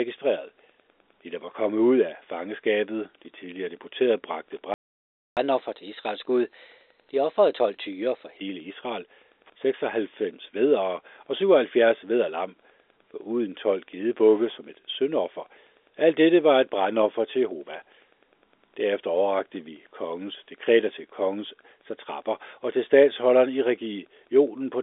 registreret. De, der var kommet ud af fangeskabet, de tidligere deporterede, bragte brandoffer til Israels Gud. De offrede 12 tyre for hele Israel, 96 vedere og 77 vederlam, for uden 12 gedebukke som et syndoffer. Alt dette var et brandoffer til Jehova. Derefter overrakte vi kongens dekreter til kongens satrapper og til statsholderen i regionen på